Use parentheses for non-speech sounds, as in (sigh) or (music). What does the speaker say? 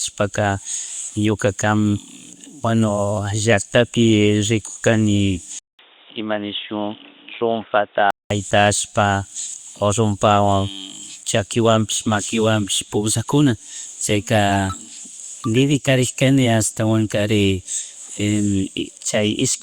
charishpaka ñukaka, bueno, llacktapi rikugkani, (noise) ima nishun rupmpata aitashpa, (noise) o rumpawan chakiwanpish, maquiwanpish purllakuna chayka dedicarikkani ashtawankari, (noise) chay ishki